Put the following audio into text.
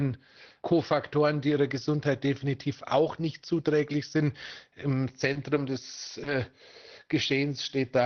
Kofaktoren, die ihrer Gesundheit definitiv auch nicht zuträglich sind. Im Zentrum des äh, Geschehens steht da